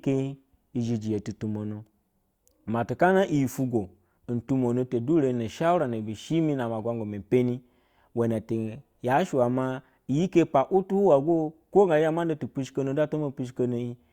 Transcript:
ike izhiya tumo no mati nana ityi itumobo he shure mu shaura bishi mi na agwagwama mpeni, uwene yahse we ma iyine pawtu luwaye go to nga zha manda tu bushi kono du atwamua opushi ko